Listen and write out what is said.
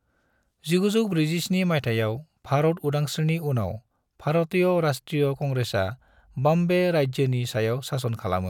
1947 मायथाइयाव भारत उदांस्रिनि उनाव, भारतीय राष्ट्रीय कांग्रेसआ बॉम्बे राज्योनि सायाव शासन खालामो।